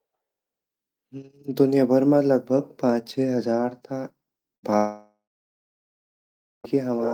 दुनिया भर मा लग-भग कम से कम पाँच छे हज़ार भाषा किलेकी हमा